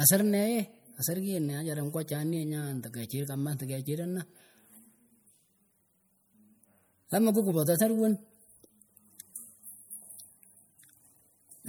kasir neeyeh kasir kienah wechara kasir ngwachon yeh nyah anah kechir kamas enda kechir ana amkukupotesan ruwon